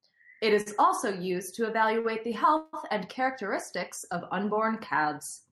It is also used to evaluate the health and characteristics of unborn calves.